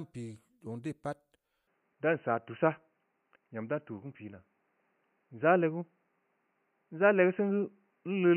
npii zong de pat, dan sa tussah, nyam dan tuu keun pii naa, nzaa legu, nzaa legue sen geu,